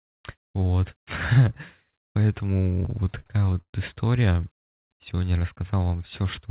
Вот. Поэтому вот такая вот история. Сегодня рассказал вам все,